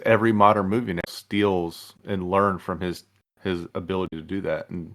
every modern movie now steals and learn from his his ability to do that and